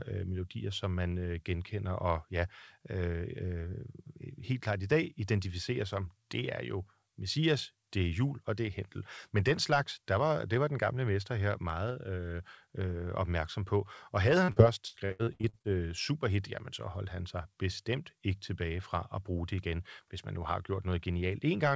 øh, melodier, som man øh, genkender. Og ja, øh, øh, helt klart i dag identificerer som, det er jo Messias, det er jul, og det er hentel. Men den slags, der var, det var den gamle mester her meget øh, øh, opmærksom på. Og havde han først skrevet et øh, superhit, jamen så holdt han sig bestemt ikke tilbage fra at bruge det igen. Hvis man nu har gjort noget genialt en gang,